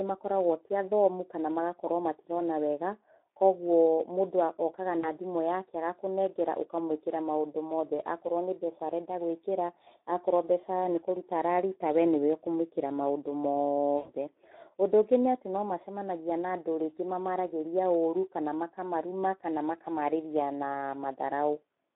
makoragwo ti athomu kana magakorwo matirona wega. Kwoguo, mũndũ okaga thimũ yake agakũnengera ũkamwĩkĩra maũndũ mothe. Akorwo nĩ mbeca arenda gwĩkĩra, akorwo mbeca nĩ kũruta araruta, we nĩ we ũkũmwĩkĩra maũndũ mothe. Ũndũ ũngĩ nĩ atĩ no macemanagia na andũ rĩngĩ mamaaragĩria ũru, kana makamaruma, kana makamaarĩria na matharaũ.